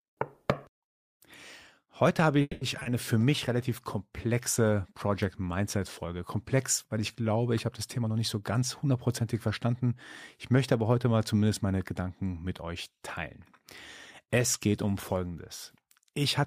Heute habe ich eine für mich relativ komplexe Project Mindset Folge. Komplex, weil ich glaube, ich habe das Thema noch nicht so ganz hundertprozentig verstanden. Ich möchte aber heute mal zumindest meine Gedanken mit euch teilen. Es geht um Folgendes. Ich hatte